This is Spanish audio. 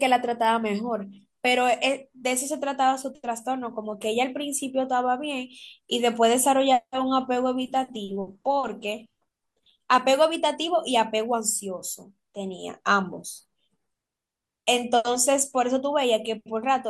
que la trataba mejor, pero eh, de eso se trataba su trastorno, como que ella al principio estaba bien y después desarrollaba un apego evitativo, porque apego evitativo y apego ansioso tenía ambos. Entonces, por eso tú veías que por rato